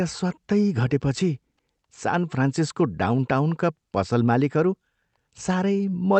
स्वात्तै घटेपछि San Francisco डाउनटाउनका पसल मालिकहरू साह्रै